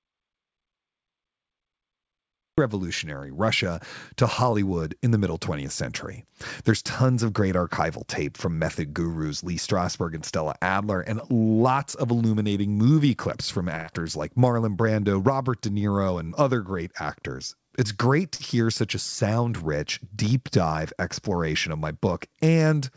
revolutionary Russia to Hollywood in the middle 20th century. There's tons of great archival tape from method gurus Lee Strasberg and Stella Adler, and lots of illuminating movie clips from actors like Marlon Brando, Robert De Niro, and other great actors. It's great to hear such a sound rich, deep dive exploration of my book and